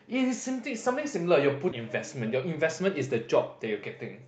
it is same thing something similar you're putting investment your investment is the job that you're getting